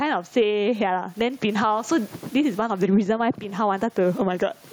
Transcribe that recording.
kind of say ya lah then bin hao so this is one of the reasons why bin hao wanted to oh-my-god